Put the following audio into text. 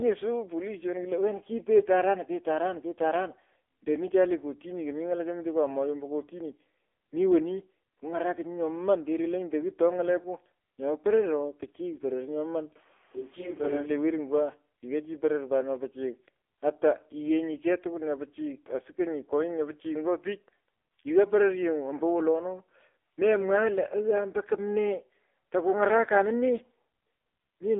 nyeso polis wena kulo wena kipetei orani petei urani pete arani ndo mi chu le kotini komi. ng’ala chomitekwa moyoo ombo kotini mi woni ng’ala chomitekwa moyoo ombo kotini mi woni. kuny’arakinyi nyoman te relonyi to ghito ny’aleku. Nyo poro oo. pichiy poror nyoman. pichiy poror le werumywaa. ighaa chi poror pat nyo pichiy ata ighenyi kei tukwul nyo pichiy asukenyi kinuy nyo pichiy nyo pich. Igha pororyeng’u ombowolo no memwagh lo aghan ombo kumnee tokuny’arakanin nee. nee nyini